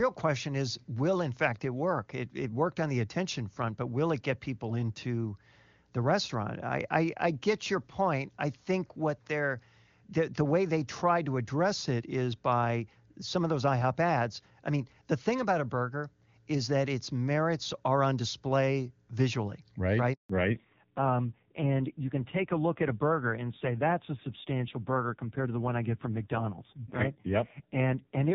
question is will, in fact, it work? It, it worked on the attention front, but will it get people into the restaurant? I, I, I get your point. I think what they're, the, the way they try to address it is by some of those IHOP ads. I mean, the thing about a burger is that its merits are on display visually. Right. Right. Right. Um, and you can take a look at a burger and say that's a substantial burger compared to the one I get from McDonald's, right? yep. And and it